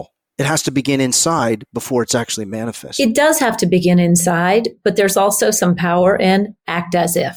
it has to begin inside before it's actually manifest it does have to begin inside but there's also some power in act as if